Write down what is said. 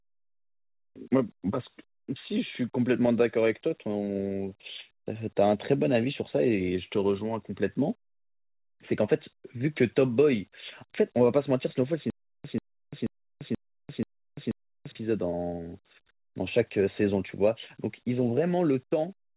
Moi, parce que si je suis complètement d'accord avec toi, ton... t'as un très bon avis sur ça et je te rejoins complètement. C'est qu'en fait, vu que Top Boy, en fait, on va pas se mentir, Snowfall, c'est d'épisodes dans... dans chaque euh, saison, tu vois. Donc, ils ont vraiment le temps